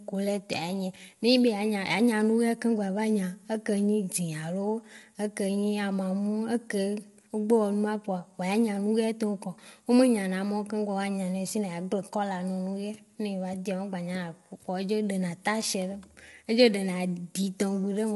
couleur tɔa enye. Ne enyi be ya nya- ya nya wui ya keŋgbɔ eya va nya eke nyi dzẽ alo eke nyi amuamu, eke o gbe wɔ numa kpɔa, kpɔa ya nya nu wuia tɔ ŋkɔ. O me nya wo keŋgbɔ wa nyanɛ sinon ya gble kɔla nu wo ye, ne eva doea ŋgba nya na kpɔkpɔ. Edzo ɖe na tâche, o dzo ɖe ɖitɔŋgbe ɖe